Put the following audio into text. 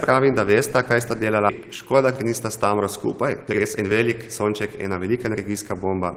pravim, da vesta, kaj sta delala, škoda ker nista s Tamaro skupaj, ker je res en velik sonček, ena velika energijska bomba,